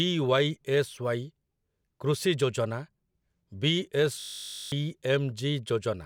BYSY., କୃଷି ଯୋଜନା, BSYTMG. ଯୋଜନା